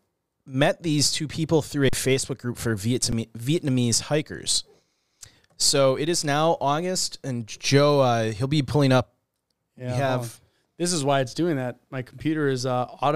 met these two people through a Facebook group for Vietnam- Vietnamese hikers. So it is now August, and Joe uh, he'll be pulling up. Yeah, we have this is why it's doing that. My computer is uh,